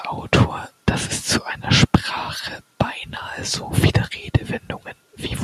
Autor, dass es zu einer Sprache beinahe so viele Redewendungen wie